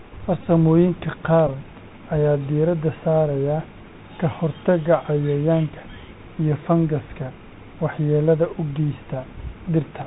Farsamooyinka qaar ayaa diiradda saaraya ka hortagga cayayaanka iyo fangaska waxyeellada u geysta dhirta.